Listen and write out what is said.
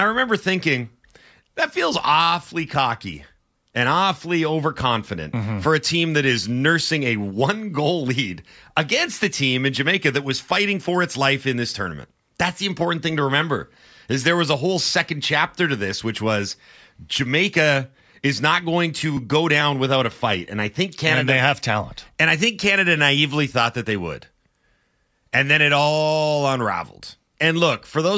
I remember thinking, that feels awfully cocky and awfully overconfident mm-hmm. for a team that is nursing a one goal lead against a team in Jamaica that was fighting for its life in this tournament. That's the important thing to remember. Is there was a whole second chapter to this, which was Jamaica is not going to go down without a fight. And I think Canada. And they have talent. And I think Canada naively thought that they would. And then it all unraveled. And look, for those